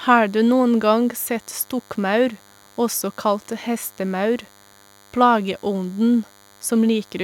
Har du noen gang sett stokkmaur, også kalt hestemaur, plageånden som liker